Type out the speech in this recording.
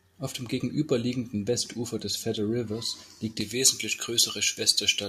Auf dem gegenüberliegenden Westufer des Feather Rivers liegt die wesentlich größere Schwesterstadt